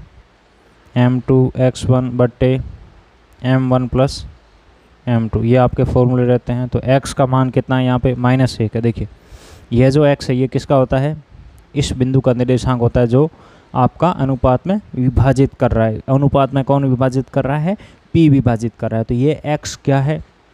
M two X one बट्टे M one plus M two ये आपके फॉर्मूले रहते हैं तो एक्स का मान कितना है यहाँ पे माइनस एक है देखिए यह जो एक्स है ये किसका होता है इस बिंदु का निर्देशांक होता है जो आपका अनुपात में विभाजित कर रहा है अनुपात में कौन विभाजित कर रहा है पी विभाजित कर रहा है तो ये एक्स क्या है